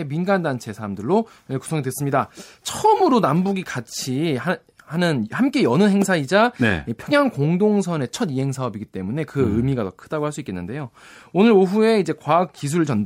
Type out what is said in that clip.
민간단체 사람들로 예, 구성 됐습니다. 처음으로 남북이 같이 하는 함께 여는 행사이자 네. 평양 공동선의 첫 이행 사업이기 때문에 그 음. 의미가 더 크다고 할 수 있겠는데요. 오늘 오후에 이제 과학기술전당이라는